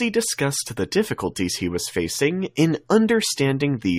discussed the difficulties he was facing in understanding the